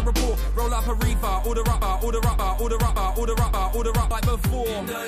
report. Roll up a reefer, order up night before. You know